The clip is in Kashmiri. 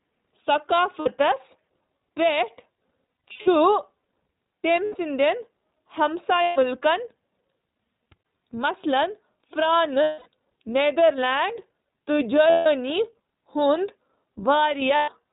ثقافت چُھ امکہٕ تٲریخہٕ سۭتۍ متٲثر تہٕ اتھ منٛز چِھ واریاہ